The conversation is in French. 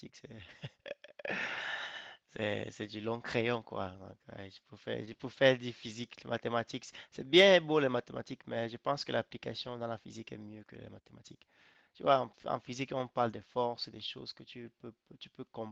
c'est C'est, c'est du long crayon, quoi. Donc, euh, je peux faire, je peux faire du physique, les mathématiques. C'est bien beau, les mathématiques, mais je pense que l'application dans la physique est mieux que les mathématiques. Tu vois, en, en physique, on parle des forces, des choses que tu peux, tu peux